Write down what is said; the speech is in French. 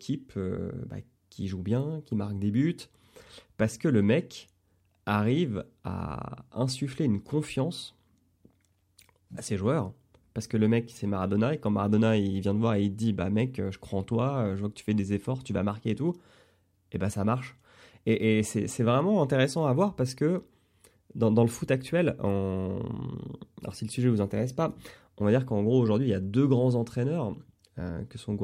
équipe euh, bah, qui joue bien, qui marque des buts, parce que le mec arrive à insuffler une confiance à ses joueurs. Parce que le mec, c'est Maradona, et quand Maradona il vient de voir et il dit Bah, mec, je crois en toi, je vois que tu fais des efforts, tu vas marquer et tout, et bah, ça marche. Et, c'est vraiment intéressant à voir parce que dans, le foot actuel, alors si le sujet vous intéresse pas, on va dire qu'en gros, aujourd'hui, il y a deux grands entraîneurs, euh, que sont